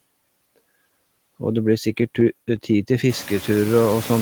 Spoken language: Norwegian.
Og det blir sikkert tu tid til fisketurer å og